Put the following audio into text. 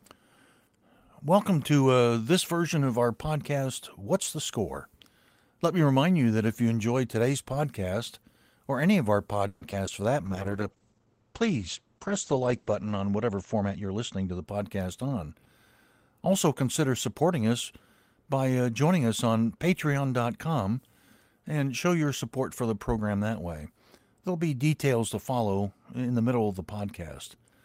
Welcome to uh, this version of our podcast, What's the Score? Let me remind you that if you enjoy today's podcast, or any of our podcasts for that matter, to please press the like button on whatever format you're listening to the podcast on. Also, consider supporting us by uh, joining us on patreon.com and show your support for the program that way. There'll be details to follow in the middle of the podcast.